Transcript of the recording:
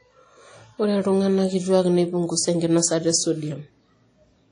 ore iltung'anak kitwaak neipungusa eninosata esodium